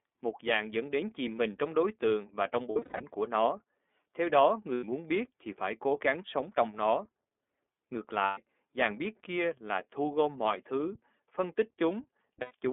Một dạng dẫn đến chìm mình trong đối tượng và trong bối cảnh của nó. Theo đó, người muốn biết thì phải cố gắng sống trong nó. Ngược lại, dạng biết kia là thu gom mọi thứ, phân tích chúng, chúng